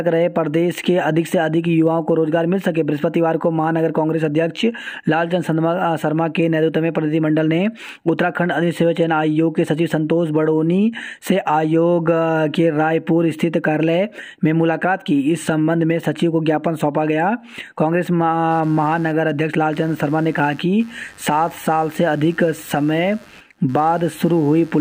रहे प्रदेश के अधिक से अधिक युवाओं को रोजगार मिल सके बृहस्पतिवार को महानगर कांग्रेस अध्यक्ष लालचंद शर्मा के नेतृत्व में प्रतिनिधिमंडल ने उत्तराखंड अधिक सेवा चयन आयोग के सचिव संतोष बड़ोनी से आयोग के रायपुर स्थित कार्यालय में मुलाकात की इस संबंध में सचिव को ज्ञापन ज्ञापन सौंपा गया कांग्रेस महानगर अध्यक्ष लालचंद शर्मा ने कहा कि सात साल से अधिक समय बाद शुरू हुई